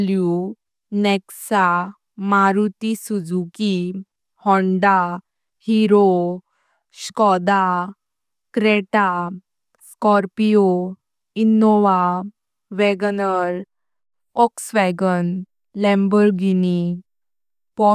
नेक्सा, Maruti Suzuki, Honda. Hero, Skoda, Creta, Scorpio, Innova, वेगanor, Volkswagen, Lamborghini,